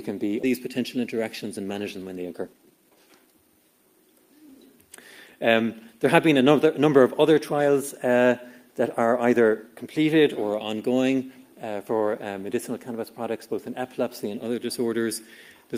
can be these potential interactions and manage them when they occur. Um, there have been a number, number of other trials uh, that are either completed or ongoing uh, for uh, medicinal cannabis products, both in epilepsy and other disorders. There's